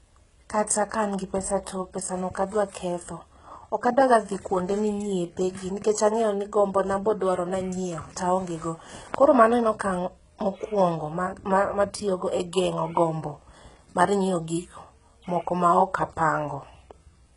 kata ka an gi pesa to pesa no okadwa ketho. Okadwaga dhi kwonde minyiepe gi nikech ang'eyo ni gombona bodwaro nanyiew, taonge go. Koro mano en okang' mokwongo matiyogo e geng'o gombo mar nyiewo gik moko maok apango.